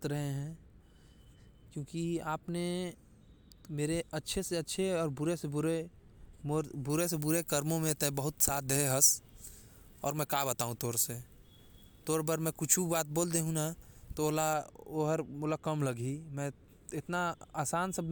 हस काबर की तै मोर हर समय साथ देहे हस। तोर जितना तारीफ करहु